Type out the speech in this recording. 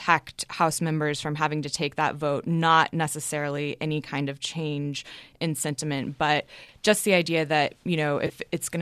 protect House members from having to take that vote, not necessarily any kind of change in sentiment, but just the idea that, you know, if it's going